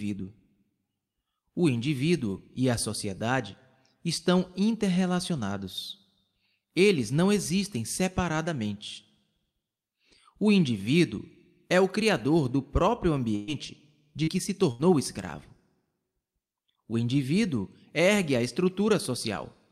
indivíduo. O indivíduo e a sociedade estão interrelacionados. Eles não existem separadamente. O indivíduo é o criador do próprio ambiente de que se tornou escravo. O indivíduo ergue a estrutura social.